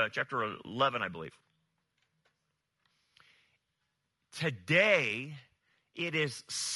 chapter 11, I believe. Today, it is